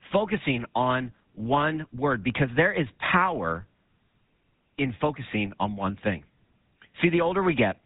focusing on one word because there is power in focusing on one thing. See, the older we get,